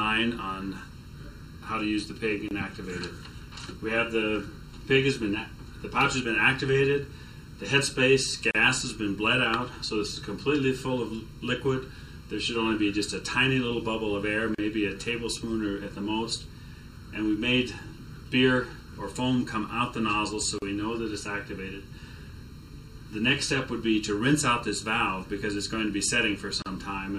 nine on how to use the pig and activate it. We have the pig has been, the pouch has been activated, the headspace gas has been bled out, so this is completely full of liquid. There should only be just a tiny little bubble of air, maybe a tablespoon or at the most. And we made beer or foam come out the nozzle so we know that it's activated the next step would be to rinse out this valve because it's going to be setting for some time